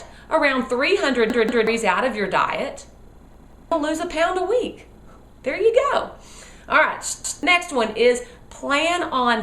around 300 calories out of your diet, then you'll lose a pound a week. There you go. All right, the next one is plan on